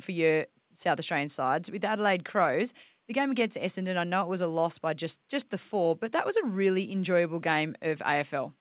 for your South Australian sides with Adelaide Crows, the game against Essendon, I know it was a loss by just, just the four, but that was a really enjoyable game of AFL